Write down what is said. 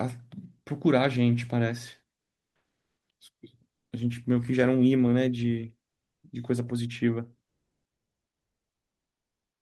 procurar a gente, parece. A gente meio que gera um imã, né? De, de coisa positiva.